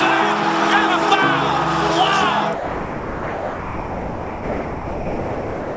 it in. And a foul.